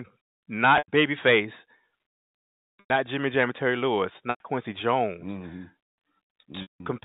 not Babyface, not Jimmy Jam and Terry Lewis, not Quincy Jones mm-hmm. to